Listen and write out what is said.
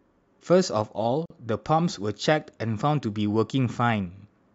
first of all the pumps were checked and found to be working fine